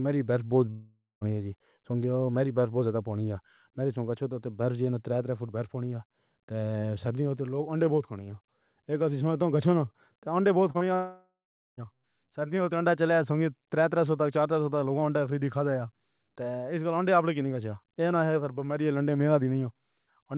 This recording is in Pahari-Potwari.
میری برف بہت، پڑنی اے جی۔ سنگ او میری برف بہت زیادہ پڑنی اے۔ میری چھوݨ گچھو تے برف جی ترئے-ترئے فٹ برف پڑنی ہا۔ تے سردیاں تے لوک انڈے بہت کھانی اے۔ ہک واری تُساں گچھو نہ تے انڈے بہت کھانی ہو۔ سردی ہووے تاں انڈا چلے آ سنگ ترئے-ترئے سو تک چار سو تک لوکاں انڈا فری ݙکھا ݙتا۔ تے اِس وار انڈے آوݨ لیکن گچھا۔ ایہ نہیں پر میں گچھو تے انڈے مہنگا ہی کائنی۔